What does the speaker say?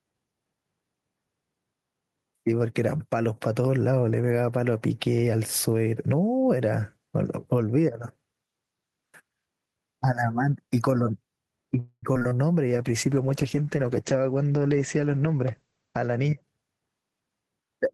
así porque eran palos para todos lados. Le pegaba palo a Piqué, al suero. No, era. ol- Olvídalo. A la man. Y con los, y con los nombres. Y al principio mucha gente no cachaba cuando le decía los nombres. A la niña. le